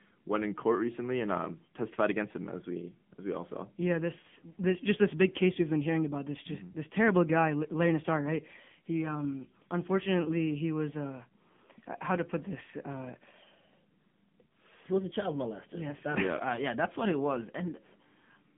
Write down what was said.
went in court recently and um, testified against him, as we as we all saw. Yeah, this this just this big case we've been hearing about this just mm-hmm. this terrible guy Larry Nassar, right? He um, unfortunately he was uh, how to put this. Uh, he was a child molester. Yes. That's, yeah. Uh, yeah, that's what it was. And